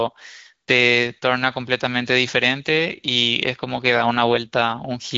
te torna completamente diferente y es como que da una vuelta, un